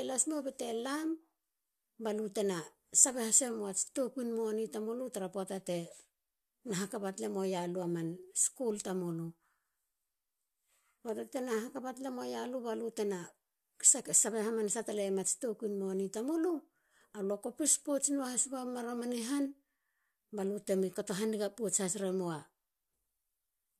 las mo bate lam balu tena sebe hase mua tokwi moni tamulu tara poata te hakapa tala moia lu man skul tamulu. balu te sebe tale mua tokui moni tamulu. alue kopis noa has wamo romani han balutemi kato haniga potsemua